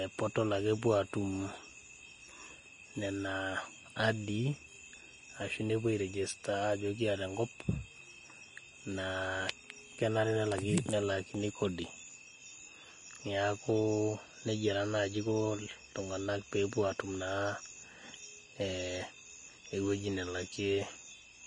portal ake epuo atum nena adii ashu nepuo ae register ajo kiata enkop naa kenare nelaakini kodi niaku nejia taa naji iko iltung'anak pepuo atum naa eh ewueji nelakie